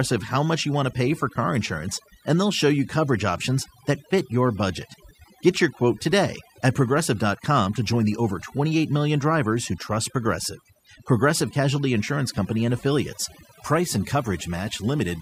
Progressive how much you want to pay for car insurance, and they'll show you coverage options that fit your budget. Get your quote today at progressive.com to join the over 28 million drivers who trust Progressive. Progressive Casualty Insurance Company and Affiliates. Price and coverage match limited